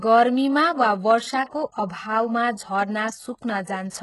गर्मीमा वा वर्षाको अभावमा झरना सुक्न जान्छ।